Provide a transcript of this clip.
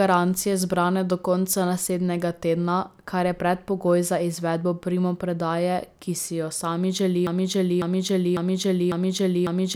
garancije zbrane do konca naslednjega tedna, kar je predpogoj za izvedbo primopredaje, ki si jo sami želijo